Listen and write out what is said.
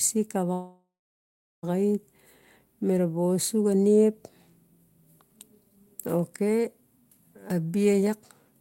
visix xait minaba xait minaba osu xa niep, ok a bie iak